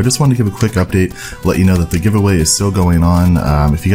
just wanted to give a quick update, let you know that the giveaway is still going on. Um, if you guys